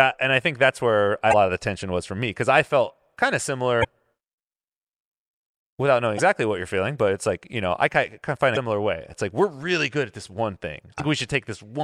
that and i think that's where I, lot of the tension was for me because i felt kind of similar without knowing exactly what you're feeling, but it's like, you know, I kind of find similar way. It's like, we're really good at this one thing. think we should take this one